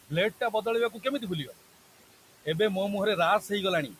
ବ୍ଲେଡ଼୍ଟା ବଦଳେଇବାକୁ କେମିତି ଭୁଲିଗଲ? ଏବେ ମୋ' ମୁହଁରେ ରାସ୍ ହେଇଗଲାଣି!